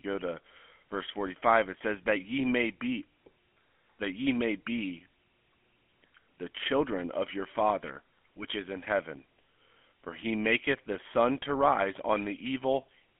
go to verse 45, it says that ye may be that ye may be the children of your Father which is in heaven. For he maketh the sun to rise on the evil